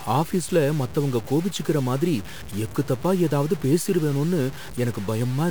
ஆஃபீஸ்ல மத்தவங்க கோபிச்சுக்கிற மாதிரி எக்குத்தப்பா ஏதாவது பேசிருவேனோன்னு எனக்கு பயமா